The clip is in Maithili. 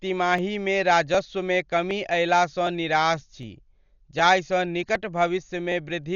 तिमाहीमे राजस्वमे कमी अयलासँ निराश छी जाहिसँ निकट भविष्यमे वृद्धिक